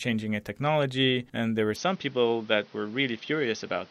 changing a technology, and there were some people that were really furious about